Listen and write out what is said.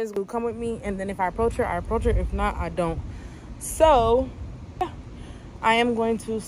is to come with me and then if i approach her i approach her if not i don't so yeah, I am going to